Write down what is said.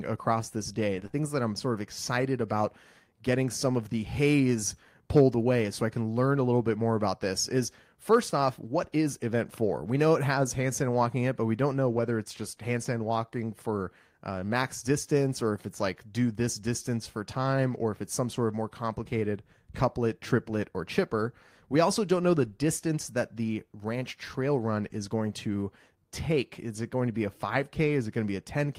across this day, the things that I'm sort of excited about getting some of the haze pulled away so I can learn a little bit more about this is first off, what is Event 4? We know it has handstand walking it, but we don't know whether it's just handstand walking for uh, max distance or if it's like do this distance for time or if it's some sort of more complicated couplet, triplet, or chipper. We also don't know the distance that the ranch trail run is going to take? Is it going to be a 5K? Is it going to be a 10K?